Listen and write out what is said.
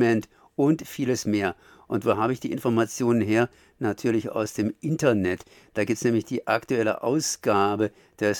und vieles mehr. Und wo habe ich die Informationen her? Natürlich aus dem Internet. Da gibt es nämlich die aktuelle Ausgabe des